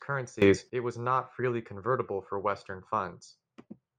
currencies, it was not freely convertible for Western funds.